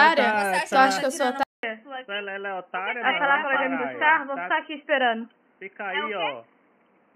otária? Você acha né? que eu sou otária? Ela é otária? Vai falar pra alguém me buscar? Vou ficar aqui esperando. Fica é aí, ó.